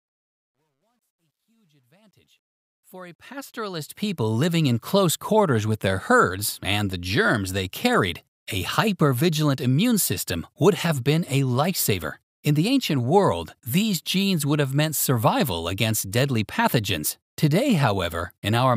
were once a huge advantage. For a pastoralist people living in close quarters with their herds and the germs they carried, a hypervigilant immune system would have been a lifesaver. In the ancient world, these genes would have meant survival against deadly pathogens. Today, however, in our